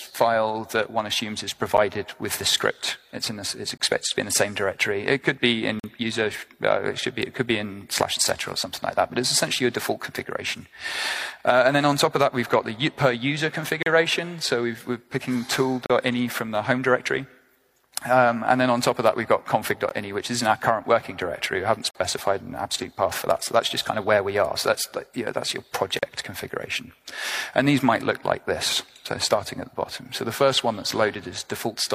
file that one assumes is provided with the script. It's, in it's expected to be in the same directory. It could be in user, uh, it should be, it could be in slash etc or something like that, but it's essentially your default configuration. Uh, and then on top of that, we've got the per user configuration. So we are picking tool.ini from the home directory. Um, and then on top of that, we've got config.ini, which is in our current working directory. We haven't specified an absolute path for that, so that's just kind of where we are. So that's, the, you know, that's your project configuration. And these might look like this, so starting at the bottom. So the first one that's loaded is defaults.ini,